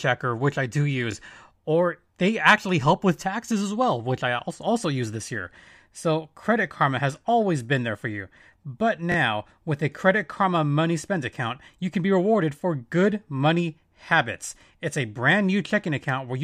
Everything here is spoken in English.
checker, which I do use, or they actually help with taxes as well, which I also use this year. So Credit Karma has always been there for you. But now, with a Credit Karma Money Spend account, you can be rewarded for good money habits. It's a brand new checking account where you